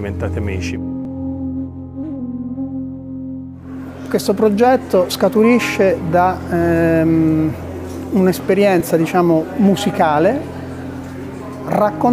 diventati amici. Questo progetto scaturisce da ehm, un'esperienza diciamo, musicale